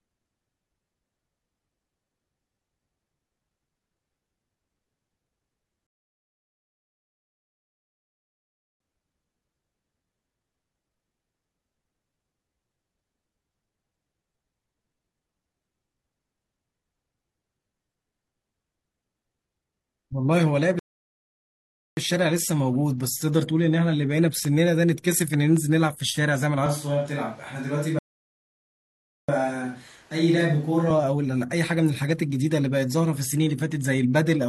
والله هو لعب الشارع لسه موجود بس تقدر تقول ان احنا اللي بقينا بسننا ده نتكسف ان ننزل نلعب في الشارع زي ما العيال الصغيره بتلعب احنا دلوقتي بقى اي لعب كوره او ال- اي حاجه من الحاجات الجديده اللي بقت ظاهره في السنين اللي فاتت زي البادل